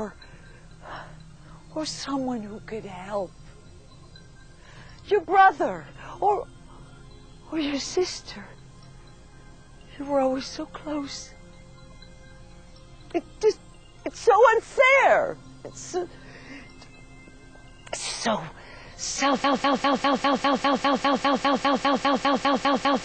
or someone who could help? Your brother, or... or your sister. You were always so close. It just... it's so unfair! It's so selfish.